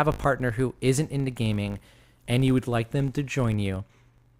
a partner who isn't into gaming and you would like them to join you,